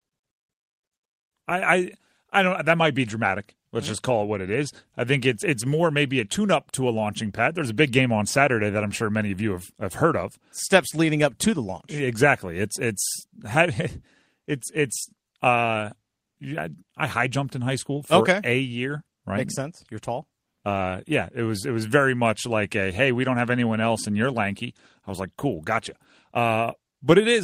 I, I, I don't, that might be dramatic. Let's mm-hmm. just call it what it is. I think it's it's more maybe a tune-up to a launching pad. There's a big game on Saturday that I'm sure many of you have, have heard of. Steps leading up to the launch. Exactly. It's it's it's it's uh I high jumped in high school for okay. a year, right? Makes sense. You're tall. Uh yeah, it was it was very much like a hey, we don't have anyone else and you're lanky. I was like, cool, gotcha. Uh but it is